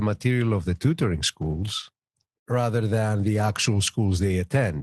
material of the tutoring schools rather than the actual schools they attend,